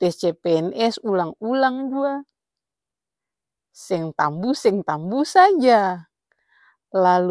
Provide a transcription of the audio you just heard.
tes cpns ulang-ulang jua seng tambus seng tambus saja. Lalu